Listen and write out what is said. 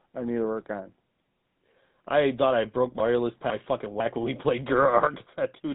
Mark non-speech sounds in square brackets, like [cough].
[laughs] I need to work on. I thought I broke my fucking wireless pack when we played Gerarg, that Tudor